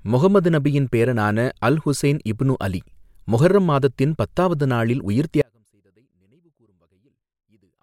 முகமது நபியின் பேரனான Al Hussain ibn Ali Muharram மாதத்தின் பத்தாவது நாளில் உயிர்த்தியாகம்